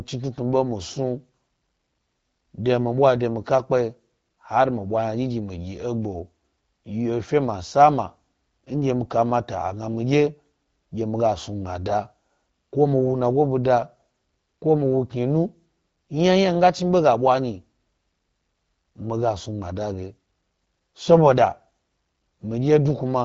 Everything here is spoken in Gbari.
xhni tnutnu ɓe mi snu de mi ɓwayi de mi kakpayi har mi ɓwa ynaɗyiɗyi mi ɗyi e gbe’o. yi efe masama nɗye kamata a gna miɗye ɗye mi ga snu gbmada, ko mi wu nago bida, ko mi wu kninu, ynna yna mi ga chni ɓe ga ɓwa nyi, mi ga snu gbmada ge soboda miɗdye du kuma